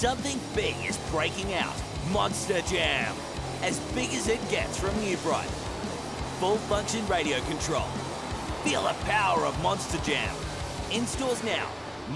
Something big is breaking out. Monster Jam. As big as it gets from New Bright. Full function radio control. Feel the power of Monster Jam. In stores now.